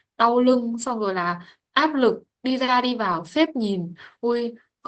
đau lưng xong rồi là áp lực đi ra đi vào sếp nhìn ui